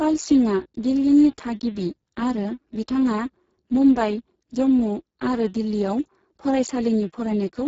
सिंहआ दिल्लीनि थागिबि, आरो बिथाङा मुम्बाइ, जम्मू आरो दिल्लीआव फरायसालिनि फरायनायखौ